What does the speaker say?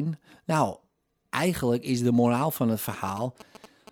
Nou, eigenlijk is de moraal van het verhaal: